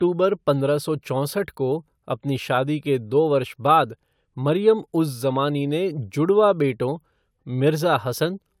अक्टूबर पंद्रह सौ चौंसठ को, अपनी शादी के दो वर्ष बाद, मरियम उज़ ज़मानी ने जुड़वाँ बेटों, मिर्ज़ा हसन